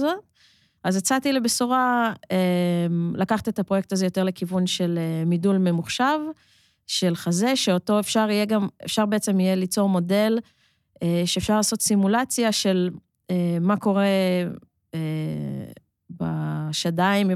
כזאת. אז הצעתי לבשורה אה, לקחת את הפרויקט הזה יותר לכיוון של מידול ממוחשב, של חזה, שאותו אפשר יהיה גם, אפשר בעצם יהיה ליצור מודל שאפשר לעשות סימולציה של מה קורה בשדיים